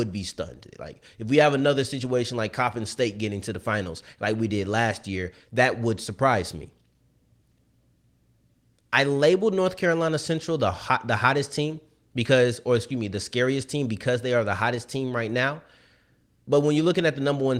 would be stunned. Like if we have another situation like Coppin State getting to the finals, like we did last year, that would surprise me. I labeled North Carolina Central the hot, the hottest team because, or excuse me, the scariest team because they are the hottest team right now. But when you're looking at the number one